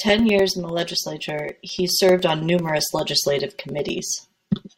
ten years in the Legislature, he served on numerous legislative committees.